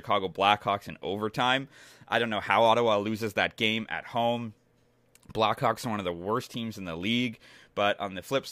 Chicago Blackhawks in overtime. I don't know how Ottawa loses that game at home. Blackhawks are one of the worst teams in the league. But on the flip